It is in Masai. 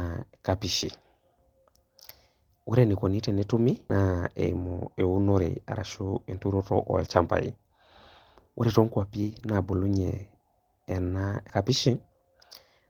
emkapishi, ore eneikuni pee etumi naa eimu eunore, arashu enturoto olchambai. Ore toonkwapi naabulunye kapishi